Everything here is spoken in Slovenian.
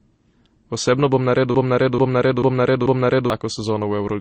Osebno bom naredil vsako sezono v